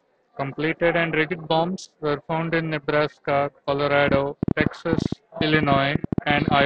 Completed and rigged bombs were found in Nebraska, Colorado, Texas, Illinois and